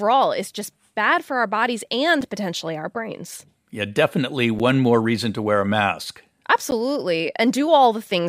overall is just bad for our bodies and potentially our brains. Yeah, definitely one more reason to wear a mask. Absolutely. And do all the things